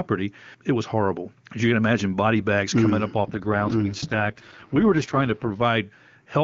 property. It was horrible. As you can imagine, body bags coming mm-hmm. up off the grounds mm-hmm. being mm. stacked. We were just trying to provide help